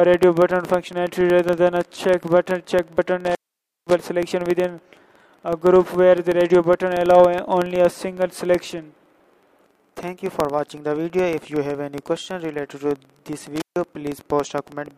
radio button functionality rather than a check button check button selection within a group where the radio button allow only a single selection thank you for watching the video if you have any question related to this video please post a comment